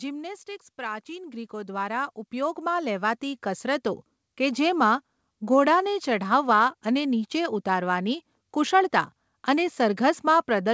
gymnastics પ્રાચીન ગ્રીકો દ્વારા ઉપયોગમાં લેવાતી કસરતો, કે જેમાં ઘોડાને ચઢાવવા અને નીચે ઉતારવાની કુશળતા અને સરઘસમાં